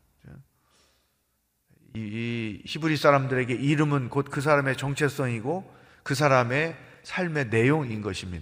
이 히브리 사람들에게 이름은 곧 그 사람의 정체성이고 그 사람의 삶의 내용인 것입니다.